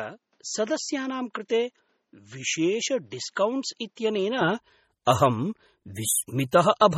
सदस्यानां कृते विशेषडिस्कौण्ट्स् इत्यनेन अहम् विस्मितः